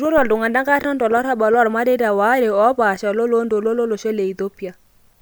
Etwata ltunganak artam tolarabal lomareita ware opasha olontoluo olosho le Ethiopia.